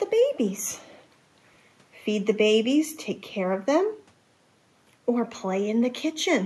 the babies. Feed the babies, take care of them, or play in the kitchen.